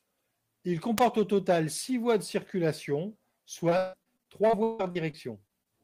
Il comporte au total six voies de circulation, soit trois voies par direction.